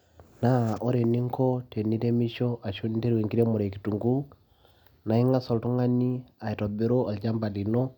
naa ore eninko teniremisho ashu interu enkiremore e kitunguu naa ing'as oltung'ani aitobiru olchamba lino